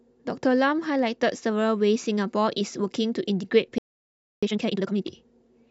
Doctor Lam highlighted several ways Singapore is working to integrate patient care into the community